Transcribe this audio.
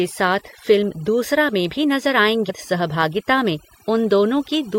के साथ फ़िल्म दूसरा में भी नज़र आएंगे, बाद सहभागिता में उन दोनों की